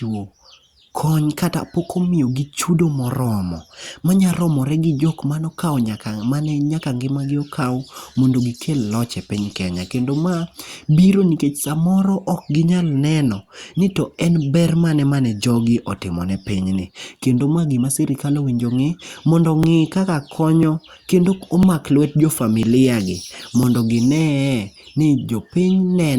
kony, kata poko omiyo gi chudo moromo. Manya romore gi jokmane okawo nyaka mane nyaka ngimagi okaw mondo gikel loch e piny kenya. Kendo ma biro nikech saa moro ok ginyal neno ni to en ber mane mane jogi otimone pinyni. Kendo ma gima sirkal owinjo ongí, mondo ongí kaka konyo, kendo omak lwet jo familia gi, mondo ginee ni jopiny neno